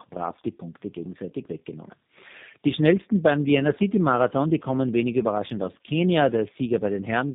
brav die Punkte gegenseitig weggenommen. Die schnellsten beim Vienna City Marathon, die kommen wenig überraschend aus Kenia. Der Sieger bei den Herren,